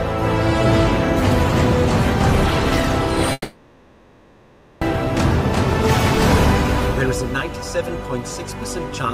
There is a 97.6% chance